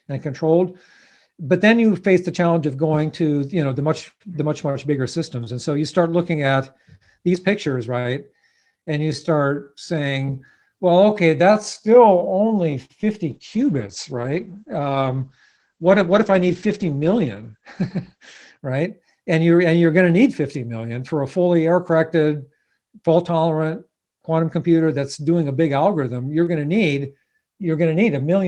and controlled. But then you face the challenge of going to, you know, the much, the much, much bigger systems. And so you start looking at these pictures, right? and you start saying, well, okay, that's still only 50 qubits, right? Um, what if what if I need 50 million, right? And you're and you're going to need 50 million for a fully error-corrected, fault-tolerant quantum computer that's doing a big algorithm. You're going to need you're going to need a million